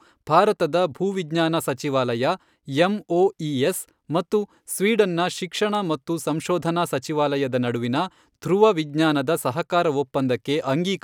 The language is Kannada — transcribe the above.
ಭಾರತದ ಭೂ ವಿಜ್ಞಾನ ಸಚಿವಾಲಯ ಎಂಒಇಎಸ್ ಮತ್ತು ಸ್ವೀಡನ್ನ ಶಿಕ್ಷಣ ಮತ್ತು ಸಂಶೋಧನಾ ಸಚಿವಾಲಯದ ನಡುವಿನ ಧ್ರುವ ವಿಜ್ಞಾನದ ಸಹಕಾರ ಒಪ್ಪಂದಕ್ಕೆ ಅಂಗೀಕಾರ